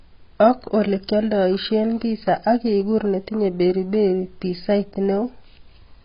ak olegialdoishen pissa ak iguur netinye beri beri pisait neoo